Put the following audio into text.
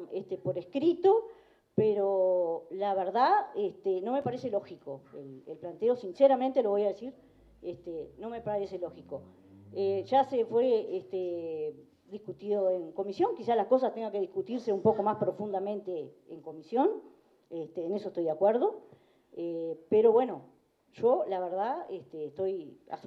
este, por escrito, pero la verdad este, no me parece lógico el, planteo, sinceramente lo voy a decir, no me parece lógico. Eh, ya se fue discutido en comisión, quizás las cosas tengan que discutirse un poco más profundamente en comisión. Este, en eso estoy de acuerdo, eh, pero bueno, yo la verdad este, estoy